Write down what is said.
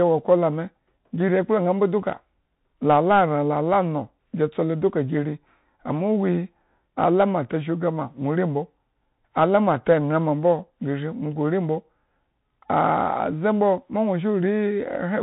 wo kola gi ekplañaa mbo duka, lalaran, lala noo, gi tso duka gi ri amma uwuhi ala me ka shuga manwo ri mbo ala mota engrema mbo agreshri nwo ku ri mbo, ahh aze mbo ma shra ri ehren